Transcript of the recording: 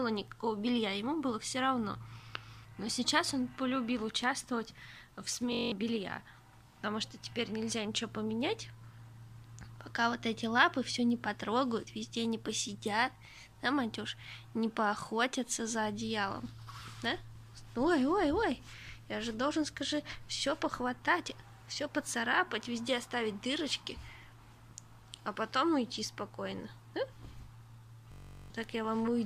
никакого белья, ему было все равно. Но сейчас он полюбил участвовать в смене белья, потому что теперь нельзя ничего поменять, пока вот эти лапы все не потрогают, везде не посидят, да, Матюш, не поохотятся за одеялом, да? Ой, ой, ой, я же должен, скажи, все похватать, все поцарапать, везде оставить дырочки, а потом уйти спокойно. Да? так я вам